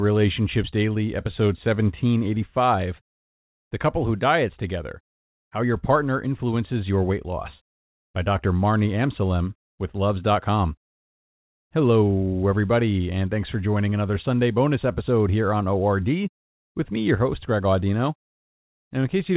Relationships Daily, episode 1785 The Couple Who Diets Together How Your Partner Influences Your Weight Loss by Dr. Marni Amsellem with Luvze.com. Hello, everybody, and thanks for joining another Sunday bonus episode here on ORD with me, your host, Greg Audino. And in case you